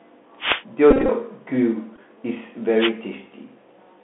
Deodeok Gui is very tasty